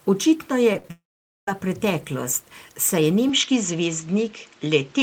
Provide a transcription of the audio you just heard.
Očitno je preteklost, saj je nemški zvezdnik letel po